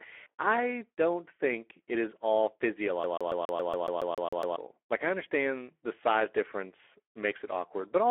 I don't think it is all physiological. Like I understand the size difference makes it awkward, but